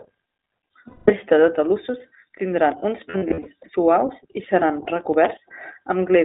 resta de talussos tindran uns pendents suaus i seran recoberts amb